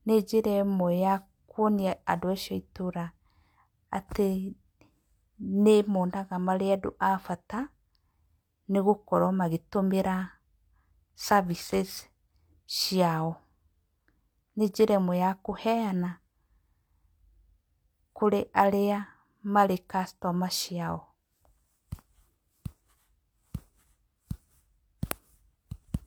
nĩ njĩra ĩmwe ya kuonia andũ acio a itũũra atĩ, nĩ ĩmoonaga marĩ andũ a bata, nĩgũkorwo magĩtũmĩra services ciao. Nĩ njĩra ĩmwe ya kũheyana kũrĩ arĩa marĩ customer ciao.